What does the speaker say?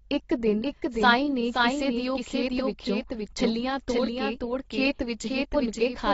ਇੱਕ ਦਿਨ ਸਾਈਂ ਨੇ ਕਿਸੇ ਦਿਓ ਖੇਤ ਵਿੱਚੋਂ ਛੱਲੀਆਂ ਤੋੜ ਕੇ ਖੇਤ ਵਿੱਚ ਹੀ ਭੁੰਨ